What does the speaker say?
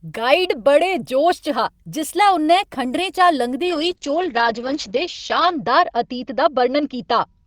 Guide बड़े जोश च हा जिसलै उ'न्नै खंडरें चा लंघदे होई चोल राजवंश दे शानदार अतीत दा बर्णन कीता।